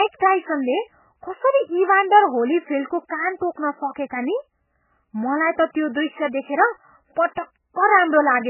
टाइसनले कसरी इभान्डर होलीफिल्डको कान टोक्न सकेका नि? मलाई त त्यो दृष्य देखेर पटक्क राम्रो लागेन।